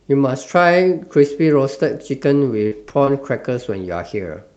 YOU must Try Crispy Roasted Chicken with Prawn Crackers when YOU Are here